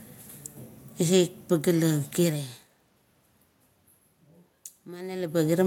isik pagea la kiro, muana labama kiram